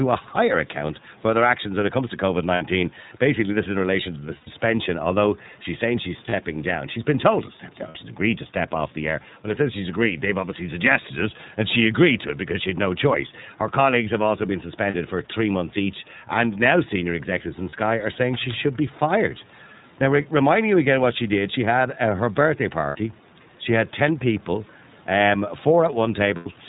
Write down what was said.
to a higher account for their actions when it comes to COVID 19? Basically, this is in relation to the suspension, although she's saying she's stepping down. She's been told to step down. She's agreed to step off the air. Well, it says she's agreed. They've obviously suggested it, and she agreed to it because she had no choice. Her colleagues have also been suspended for three months each, and now senior executives in Sky are saying she should be fired. Now, re- reminding you again what she did, she had uh, her birthday party. She had 10 people, um, four at one table, six